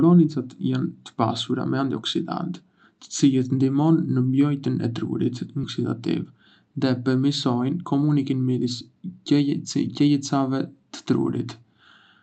Boronicat janë të pasura me antioksidantë, të cilët ndihmojnë në mbrojtjen e trurit oksidativ dhe përmirësojnë komunikimin midis qelizave të trurit,